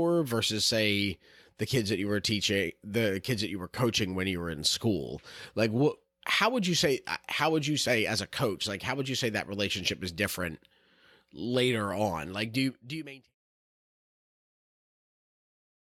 for versus say the kids that you were teaching the kids that you were coaching when you were in school like what how would you say uh, how would you say as a coach like how would you say that relationship is different later on? Like, do you, do you maintain a relationship with these players or with these people that you were